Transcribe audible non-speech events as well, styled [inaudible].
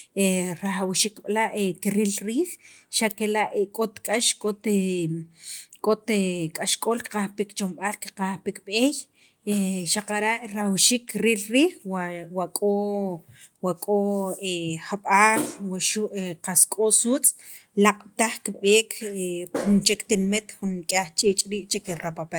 [hesitation] rajawxiik b'la' karil riij xa' kela' k'ot k'ax, k'ot [hesitation] k'ot e k'ot k'axk'ool kiqaj pi kichomb'al, kiqaj pi kib'eey xaqara' rajawxiik kiril riij wa k'o wa k'o jab'aal [noise] wuxu' qas k'o suutz' laaq' taj kib'eek [noise] [noise] pi jun chek tinimet naj ch'iich' rii' che kerapapek.